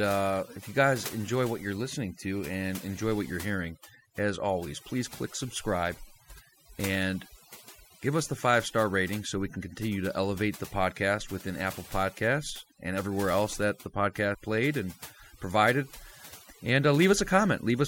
uh, if you guys enjoy what you're listening to and enjoy what you're hearing, as always, please click subscribe and give us the five star rating so we can continue to elevate the podcast within Apple Podcasts and everywhere else that the podcast played and provided and uh, leave us a comment, leave us